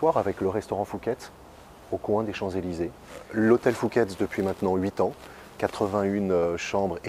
avec le restaurant Fouquet's, au coin des Champs-Élysées. L'hôtel Fouquet's depuis maintenant 8 ans, 81 euh, chambres et